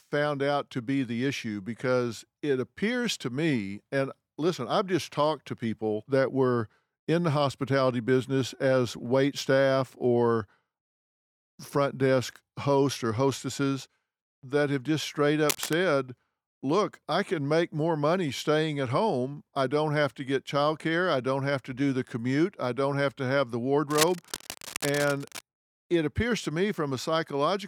found out to be the issue? Because it appears to me, and listen, I've just talked to people that were in the hospitality business as wait staff or front desk host or hostesses that have just straight up said, Look, I can make more money staying at home. I don't have to get childcare. I don't have to do the commute. I don't have to have the wardrobe. And it appears to me from a psychological